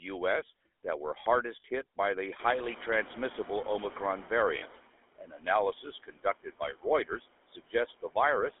U.S. that were hardest hit by the highly transmissible Omicron variant. An analysis conducted by Reuters suggests the virus,